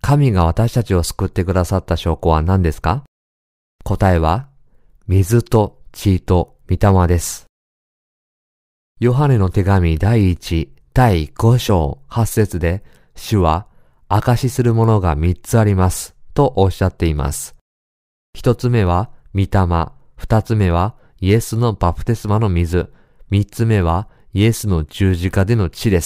神が私たちを救ってくださった証拠は何ですか答えは、水と血と御霊です。ヨハネの手紙第1、第5章8節で、主は、証しするものが3つあります、とおっしゃっています。1つ目は、御霊。2つ目は、イエスのバプテスマの水。3つ目は、イエスの十字架での血で